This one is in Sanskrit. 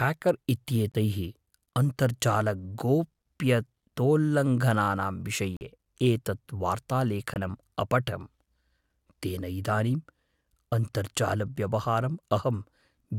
ह्याकर् इत्येतैः अन्तर्जालगोप्यतोल्लङ्घनानां विषये एतत् वार्तालेखनम् अपठं, तेन इदानीम् अन्तर्जालव्यवहारम् अहं